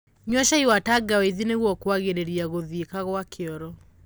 Nyua cai wa tangawithi nĩguo kuagirĩa guthiika kwa irio